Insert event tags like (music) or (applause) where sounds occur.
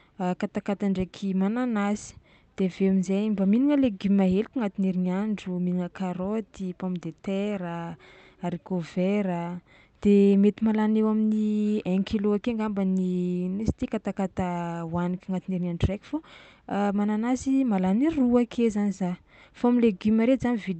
a katakata ndraiky mananasy de avy eo amin-jay mba mihinagna legioma hely ka agnatin'ny herignandro, mihina karaoty, pomme de terre a, haricots verts a de mety mahalany eo amin'ny un kilo ake angamba ny ino izy ty katakata hohaniky agnatin'ny herignandro raiky fao (hesitation) mananasy mahalany roa ake zany za fô am'legioma reto za